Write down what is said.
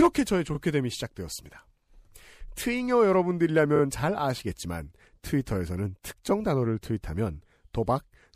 그렇게 저의 좋게 됨이 시작되었습니다. 트잉어 여러분들이라면 잘 아시겠지만 트위터에서는 특정 단어를 트윗하면 도박,